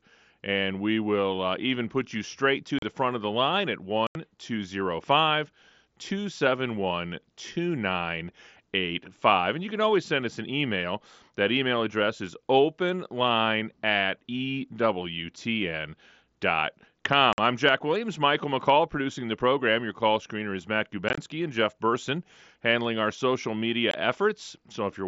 And we will uh, even put you straight to the front of the line at 1 205 271 2985. And you can always send us an email. That email address is openline at ewtn.com. Com. I'm Jack Williams, Michael McCall producing the program. Your call screener is Matt Gubensky and Jeff Burson handling our social media efforts. So if you're